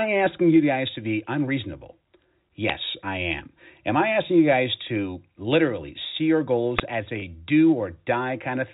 asking you guys to be unreasonable? Yes, I am. Am I asking you guys to literally see your goals as a do or die kind of